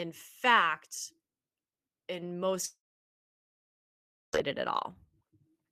in fact, in most it at all.